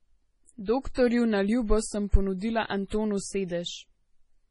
Doktorju na ljubo sem ponudila Antonu sedež.